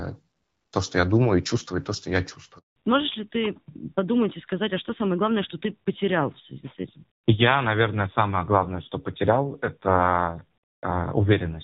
то, что я думаю, и чувствовать то, что я чувствую. Можешь ли ты подумать и сказать, а что самое главное, что ты потерял в связи с этим? Я, наверное, самое главное, что потерял, это а, уверенность